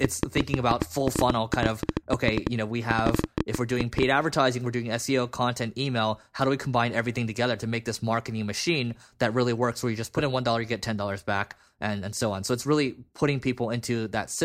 it's thinking about full funnel kind of okay you know we have if we're doing paid advertising we're doing seo content email how do we combine everything together to make this marketing machine that really works where you just put in one dollar you get ten dollars back and and so on so it's really putting people into that